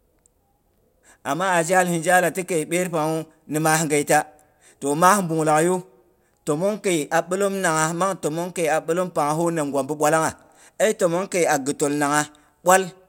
Amma 'a zhal hin zhala ko ti kei byer pangwu ni maa ghei ta. To maa bung laghaiyu tomong kei a bilom nangha mang tə mong kei a bilom pangha hu nimngwa bi bwallangha? Ai təmong kei a ghitol nangha bwal